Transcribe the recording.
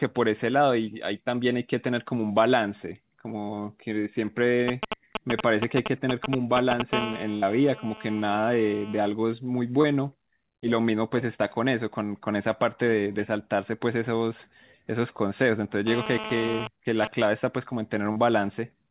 que por ese lado y ahí también hay que tener como un balance, como que siempre me parece que hay que tener como un balance en, en la vida, como que nada de, de algo es muy bueno. Y lo mismo pues está con eso, con, con esa parte de, de saltarse pues esos esos consejos. Entonces yo digo que hay que, que la clave está pues como en tener un balance.